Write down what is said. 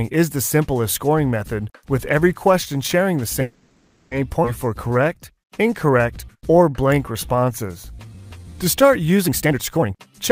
is the simplest scoring method, with every question sharing the same point for correct, incorrect, or blank responses. To start using standard scoring, check